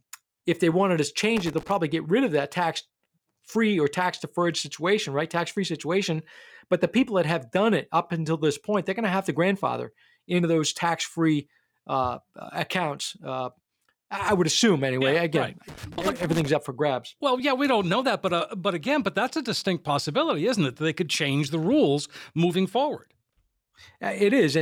if they wanted to change it, they'll probably get rid of that tax free or tax deferred situation, right? Tax free situation. But the people that have done it up until this point, they're going to have to grandfather into those tax free uh, uh accounts. Uh, I would assume anyway. Yeah, again, right. well, look, everything's up for grabs. Well, yeah, we don't know that, but uh, but again, but that's a distinct possibility, isn't it? That they could change the rules moving forward. Uh, it is,